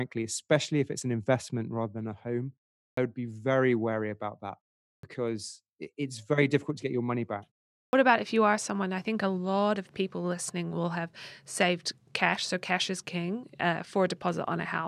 frankly, especially if it's an investment rather than a home, I would be very wary about that because it's very difficult to get your money back. What about if you are someone? I think a lot of people listening will have saved cash. So, cash is king uh, for a deposit on a house.